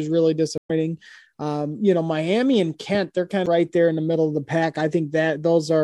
is really disappointing. Um, you know, Miami and Kent, they're kind right there in the middle of the pack. I think that those